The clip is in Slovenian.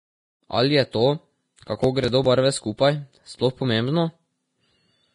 Ali je to, kako gredo barve skupaj, sploh pomembno?